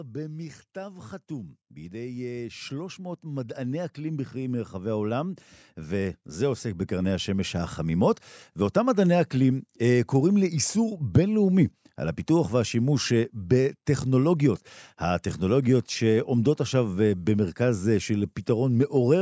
במכתב חתום בידי 300 אה, מדעני אקלים בכירים מרחבי העולם, וזה עוסק בקרני השמש החמימות, ואותם מדעני אקלים אה, קוראים לאיסור בינלאומי על הפיתוח והשימוש אה, בטכנולוגיות. הטכנולוגיות שעומדות עכשיו אה, במרכז אה, של פתרון מעורר